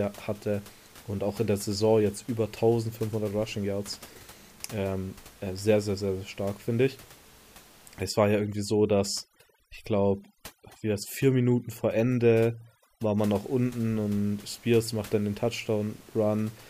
hatte und auch in der Saison jetzt über 1500 Rushing Yards. Ähm, äh, sehr, sehr, sehr, sehr stark, finde ich. Es war ja irgendwie so, dass ich glaube, wie heißt, vier Minuten vor Ende war man noch unten und Spears macht dann den Touchdown-Run